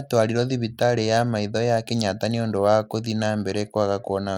aatwarirũo thivitarĩ ya maitho ya Kĩnyatta nĩ ũndũ wa kũthinambere kwaga kuona